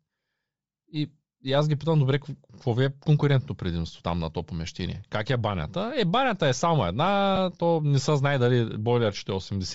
и аз ги питам, добре, какво ви е конкурентно предимство там на то помещение? Как е банята? Е, банята е само една, то не се знае дали бойлер ще е 80